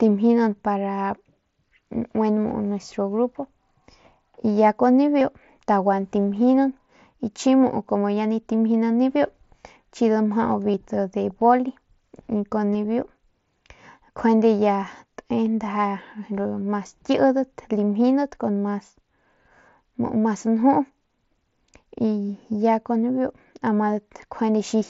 tamjinan para ya nuin nuestro grupo y ya kun nibiu taguan timjinan y chi muu como ya nip tamjinan nibiu chi damjau biu t de boli y kun nibiu njuande ya nda mas kiydat limjinat kun mas njuu y ya kun niu amadat njuande